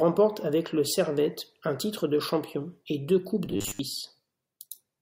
remporte avec le Servette un titre de champion, et deux Coupes de Suisse.